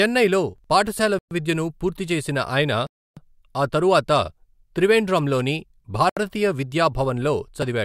చెన్నైలో పాఠశాల విద్యను పూర్తి చేసిన ఆయన ఆ తరువాత త్రివేండ్రంలోని భారతీయ విద్యా భవన్లో చదివాడు.